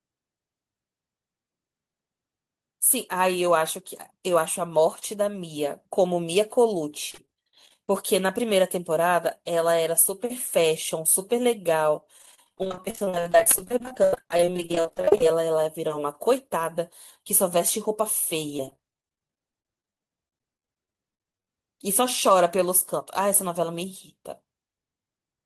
Sim, aí eu acho que eu acho a morte da Mia como Mia Colucci Porque na primeira temporada ela era super fashion, super legal, uma personalidade super bacana. Aí o Miguel trai ela, ela vira uma coitada que só veste roupa feia e só chora pelos cantos. Ah, essa novela me irrita